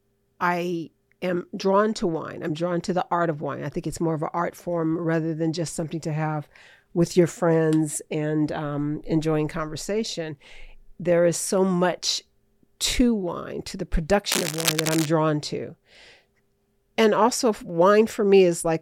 i am drawn to wine i'm drawn to the art of wine i think it's more of an art form rather than just something to have with your friends and um, enjoying conversation there is so much to wine to the production of wine that i'm drawn to and also wine for me is like